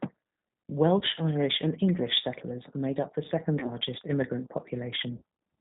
Welsh, Irish, and English settlers made up the second largest immigrant population.